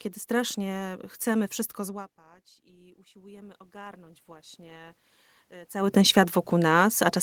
kiedy strasznie chcemy wszystko złapać i usiłujemy ogarnąć właśnie cały ten świat wokół nas, a